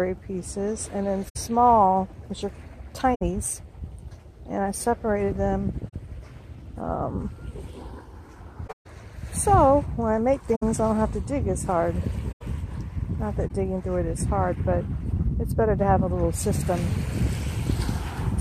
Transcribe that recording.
pieces and then small, which are tinies. And I separated them. Um, so when I make things, I don't have to dig as hard. Not that digging through it is hard, but it's better to have a little system.